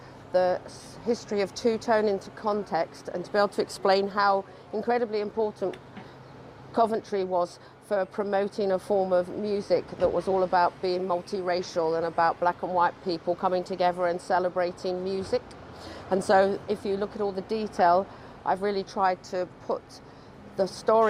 the history of two-tone into context and to be able to explain how incredibly important Coventry was for promoting a form of music that was all about being multiracial and about black and white people coming together and celebrating music. And so if you look at all the detail, I've really tried to put the story